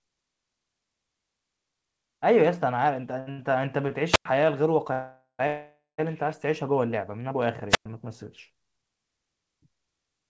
ايوه يا اسطى انا عارف انت انت انت بتعيش الحياه الغير واقعيه اللي انت عايز تعيشها جوه اللعبه من ابو اخر يعني ما تمثلش